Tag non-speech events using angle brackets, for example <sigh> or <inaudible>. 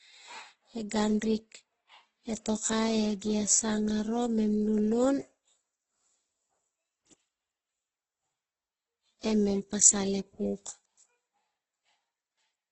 minang gan rik etokai miga me sang aro <noise> e mem pasal epuk